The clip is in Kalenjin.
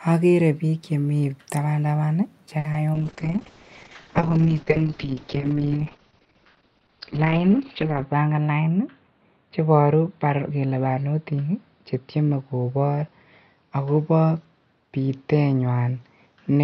okeree biik chemi tabantaban chekayumng'ee akomiten biik chemi lain chekabang'an lain cheboru kelee barnotik chetieme kobor akobo biteenywan